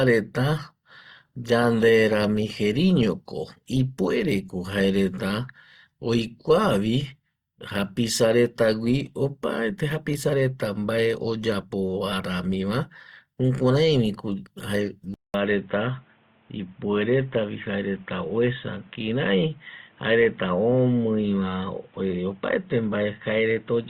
reta yande rami jeriñoko, ipuereko jaereta oikuavi japisa retagui opaete japisareta mbae oyapova ramiva, jukuraiviko jae kua reta ipueretavi jae reta oesa kirai jaereta omiiva opaete mbae jae reta